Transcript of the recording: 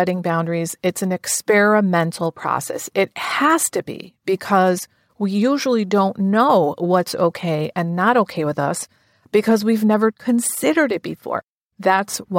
setting boundaries, it's an experimental process. It has to be because we usually don't know what's okay and not okay with us because we've never considered it before. That's